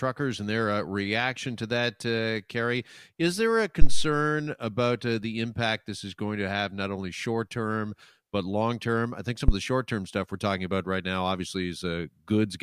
truckers, and their uh, reaction to that, Kerry, uh, is there a concern about uh, the impact this is going to have, not only short term, but long term? I think some of the short term stuff we're talking about right now, obviously, is goods